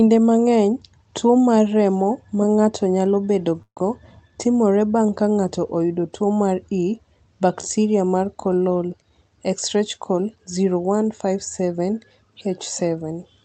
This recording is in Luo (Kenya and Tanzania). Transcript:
Kinde mang’eny, tuwo mar remo ma ng’ato nyalo bedogo timore bang’ ka ng’ato oyudo tuwo mar E. bakteria mar coli (Escherichia koli 0157: H7).